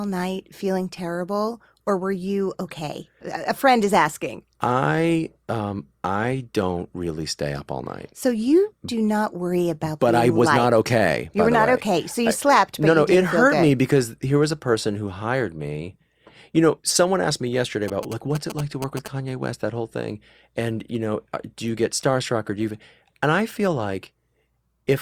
night feeling terrible? or were you okay? A friend is asking. I um I don't really stay up all night. So you do not worry about. But I was light. not okay. You were not way. okay. So you I, slept. no, no, it hurt good. me because here was a person who hired me. You know, someone asked me yesterday about like what's it like to work with Kanye West, that whole thing, and you know, uh, do you get starstruck or do you? And I feel like if